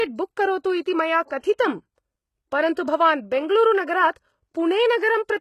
book करोतु इति मया कथितम्, परन्तु भवान् बेङ्गलूरुनगरात् पुणेनगरं